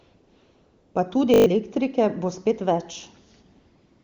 Pa tudi elektrike bo spet več.